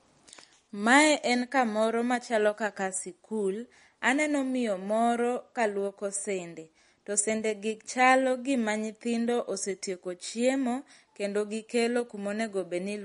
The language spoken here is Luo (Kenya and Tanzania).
Mae en kamoro machalo kaka sikul. Aneno miyo moro kaluoko sende. To sendegi chalo gima nyithindo osetieko chiemo kendo gikelo kumonego bedni